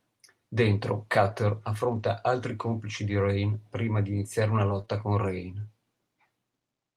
Dentro, Cutter affronta altri complici di Rane prima di iniziare una lotta con Rane.